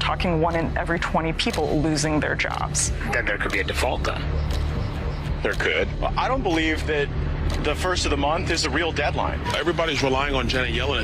talking one in every 20 people losing their jobs. Then there could be a default then. There could. I don't believe that the first of the month is a real deadline. Everybody's relying on Janet Yellen